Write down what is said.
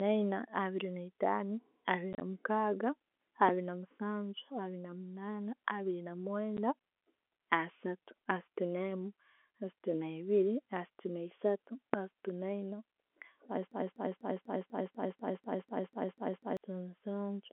naina, abiri neitaanu, abiri namukaga, abiri namusanju, abiri namunana, abiri namwenda, asatu, asatu nemu, asatu ne'biri, asatu ne'esatu, asatu neina, asatu asatu namusanju,